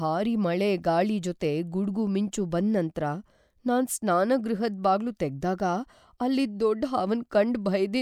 ಭಾರಿ ಗಾಳಿ ಮಳೆ ಜೊತೆ ಗುಡ್ಗು ಮಿಂಚು ಬಂದ್ ನಂತ್ರ, ನಾನ್ ಸ್ನಾನಗೃಹದ್ ಬಾಗ್ಲು ತೆಗ್ದಾಗ ಅಲ್ಲಿದ್ ದೊಡ್ ಹಾವನ್ ಕಂಡ್ ಭಯದಿಂದ್